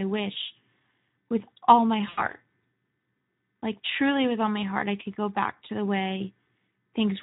wish with all my heart, like truly with all my heart, I could go back to the way things